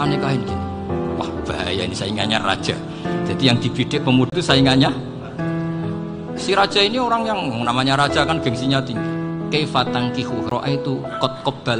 nikahin gini wah bahaya ini saingannya raja jadi yang dibidik pemuda itu saingannya si raja ini orang yang namanya raja kan gengsinya tinggi kaifa kihuha itu kot qabbalaha